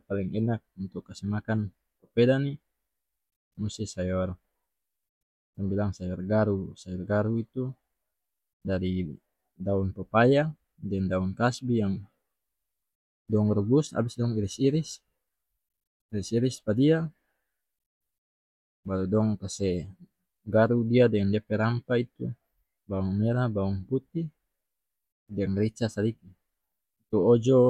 paleng enak untuk kase makan popeda ni musi sayor tong bilang sayor garu-sayur garu itu dari daun popaya deng daun kasbi yang dong rubus abis dong iris iris-iris iris pa dia baru dong kase garu dia deng dia pe rampah itu bawang merah bawang putih deng rica sadiki itu ojo